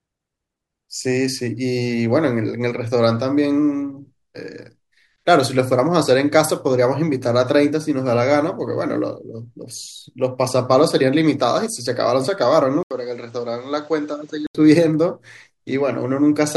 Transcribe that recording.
Sí, sí, y bueno, en el, en el restaurante también eh, Claro, si lo fuéramos a hacer en casa, podríamos invitar a 30 si nos da la gana, porque bueno, lo- lo- los, los pasapalos serían limitados y si se acabaron, se acabaron, ¿no? Pero en el restaurante la cuenta va a seguir subiendo y bueno, uno nunca